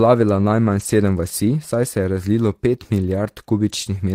poplavila najmanj sedem vasi, saj se je razlilo pet milijard kubičnih